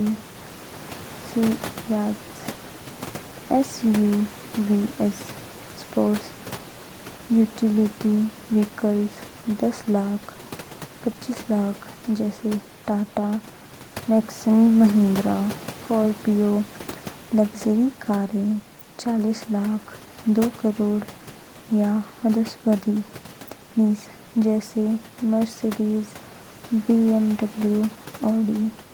Ciaz. SUVs sport utility vehicle दस लाख पचीस लाख जैसे Tata Nexon, Mahindra Scorpio. Luxury कारें चालीस लाख दो करोड़ या होदोस बोदी निज जैसे मर्सिडीज़, बीएमडब्लू, ऑडी।